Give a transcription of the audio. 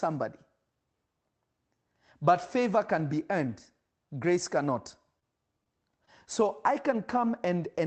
somebody. But favor can be earned, grace cannot. So I can come and,